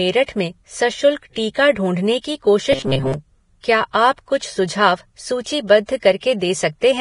मेरठ में सशुल्क टीका ढूँढने की कोशिश में हूँ। क्या आप कुछ सुझाव सूचीबद्ध करके दे सकते